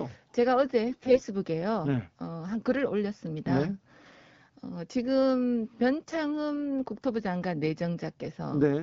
제가 어제 페이스북에요. 네. 어, 한 글을 올렸습니다. 네. 어, 지금 변창흠 국토부 장관 내정자께서 네.